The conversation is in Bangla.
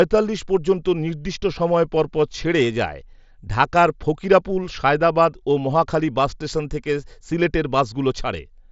পঁয়তাল্লিশ পর্যন্ত নির্দিষ্ট সময় পরপর ছেড়ে যায়৷ঢাকার ফকিরাপুল, সায়দাবাদ ও মহাখালী বাস স্টেশন থেকে সিলেটের বাসগুলো ছাড়ে